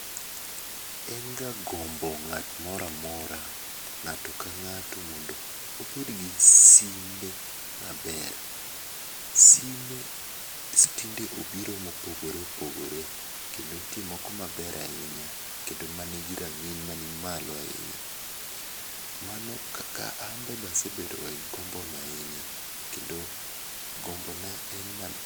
En ga gombo ng'at moro amora, ng'ato ka ng'ato mondo obed gi simbe ma ber. Simbe tinde obiro ma opogore opogore kendo nitie moko ma ber ahinya kendo ma ni gi rang'iny ma ni malo ahinya. Mano kaka an be asebedo gi gombo no ahinya, kendo gombo na en ni